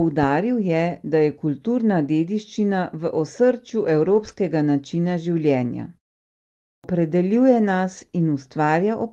Poudaril je, da je kulturna dediščina v osrčju evropskega načina življenja: "Opredeljuje nas in ustvarja